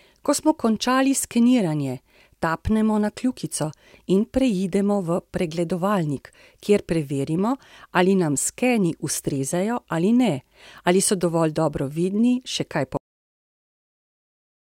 Ko smo končali skeniranje, tapnemo na kljukico in preidemo v pregledovalnik, kjer preverimo, ali nam skeni ustrezajo ali ne, ali so dovolj dobro vidni, še kaj